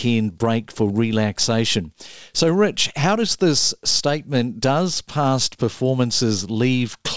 weekend break for relaxation. So, Rich, how does this statement, does past performances leave